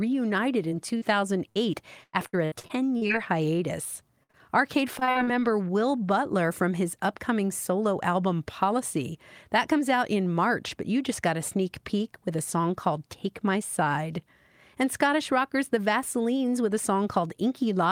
reunited in 2008 after a 10 year hiatus. Arcade Fire member Will Butler from his upcoming solo album Policy. That comes out in March, but you just got a sneak peek with a song called Take My Side and Scottish rockers The Vaselines with a song called Inky